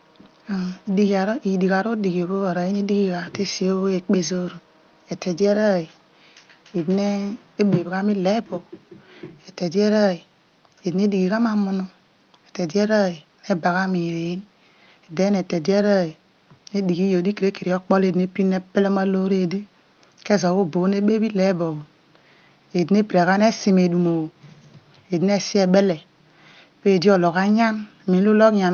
Adigh aro odighi eedi ne dighi gha tesua ekpa ezoor bho ede arooy eedi nebedh gha miloebo etede arooy eedi nedighi gha mamunu elede aroy nebagha miireeny olen etede arooy nedighi odigh kere kere okpo nepelom aloor eedi kezo bho obo bho nebeebh ileebo bho eedi na epira gha ni esi meedum bho eedi esi abele peedi ologh anyan peedi ozol